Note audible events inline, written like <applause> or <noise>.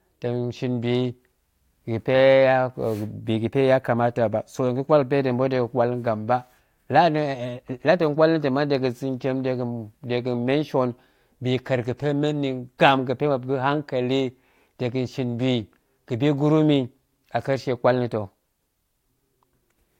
tong shin bi yi bi ga̱ aan <hesitation> ya kamata ba, so hen ga̱ƙwal pe hen tong ƙwal ngam ba, la a de nƙwal hen tong muan dega̱ sa̱ntiem dega̱ mansion biƙa̱er ga̱pe men nni ngam gəpe muop ga̱ hankeli dega̱n shin bi ga̱bi gurum yi a kershe ƙwal na̱ ta̱.